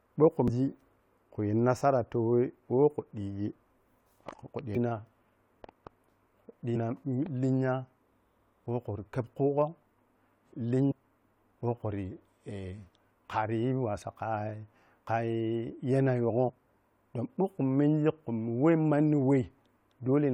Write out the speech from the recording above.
bou khu menji khu yu nasara tukhui who khu digi kude, dina khu diina khu dina lenya weh khara worri keb khugho, lenya woh khu worri khariyi wasa khai khai yamina ghom don ɓou khu menji khu mun wei manni weh dole